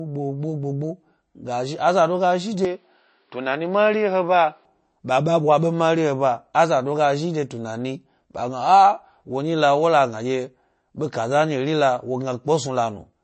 gbo gbo gbo go ga zhi. Azado ga zhi de tunni mari he ba, aba bwa be mari he ba, azado ga shi de tunani ba gna wonyi lo wo lagna ɗye, ɓe kaza myiri la wo gna pkesnu la nu.